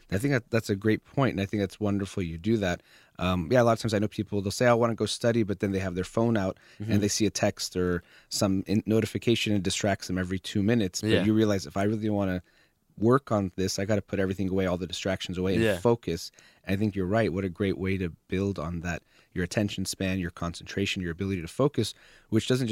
I think that, that's a great point, and I think that's wonderful you do that. Um, yeah, a lot of times I know people they'll say I want to go study, but then they have their phone out mm-hmm. and they see a text or some in- notification and distracts them every two minutes. But yeah. you realize if I really want to work on this, I got to put everything away, all the distractions away, and yeah. focus. I think you're right. What a great way to build on that your attention span, your concentration, your ability to focus, which doesn't